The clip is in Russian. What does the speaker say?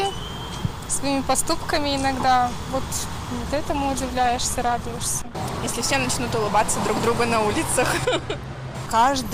своими поступками иногда. Вот, вот этому удивляешься, радуешься. Если все начнут улыбаться друг другу на улицах. Каждое